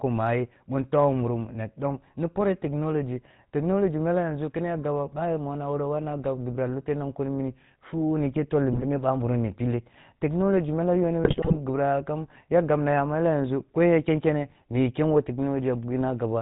ma, ɓoh nta’ah un mur na ɗom ni pneh technology, technology mele yanzu khi ni yi agaba oh ɓah monah a wuroba na gab ghi bira lute nan kuni mini fuh na khi tol lilime bamburum ni pille, technology mela yuah ni bi sum ghi ɓira kam, ya gabnaya mele yanzu ko yen ya ken kene ni ken wo technology a bughi na gaba